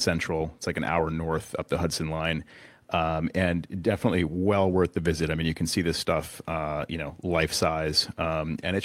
Central. It's like an hour north up the Hudson Line, um, and definitely well worth the visit. I mean, you can see this stuff, uh, you know, life size, um, and it's